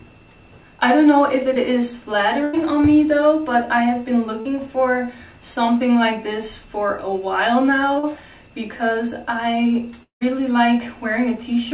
I don't know if it is flattering on me though, but I have been looking for something like this for a while now because I really like wearing a t-shirt